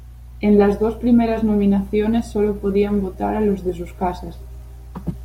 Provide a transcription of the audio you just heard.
En las dos primeras nominaciones solo podían votar a los de sus casas.